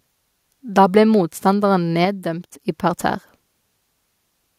Da ble motstanderen neddømt i parterre.